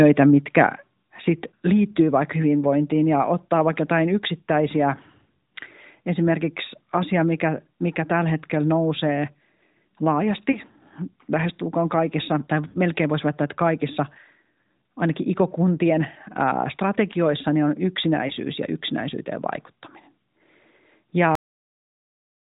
mitkä sit liittyy vaikka hyvinvointiin ja ottaa vaikka jotain yksittäisiä, esimerkiksi asia, mikä, mikä tällä hetkellä nousee laajasti, lähestulkoon kaikissa, tai melkein voisi väittää, että kaikissa, ainakin ikokuntien strategioissa, niin on yksinäisyys ja yksinäisyyteen vaikuttaminen. Ja